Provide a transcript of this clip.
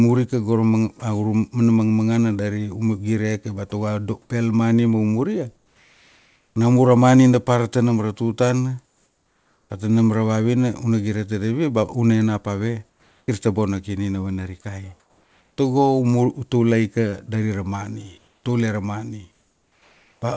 mur ika go ra mana aura mangamangana dari una gireke ba tago pelman i murmuria, namur a mani na par tanam ra tutana, ba tanam ra vavina una gire tadav ia ba una enap ave, kir ta bona kini na vanarikai, togo u mur ra taulaika dari ra mani, taule ra mani. Ba